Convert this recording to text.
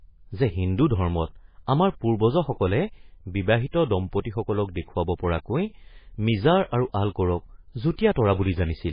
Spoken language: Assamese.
যে হিন্দু ধৰ্মত আমাৰ পূৰ্বজসকলে বিবাহিত দম্পতীসকলক দেখুৱাব পৰাকৈ মিজাৰ আৰু আলক'ৰক যুৰীয়া তৰা বুলি জানিছিল।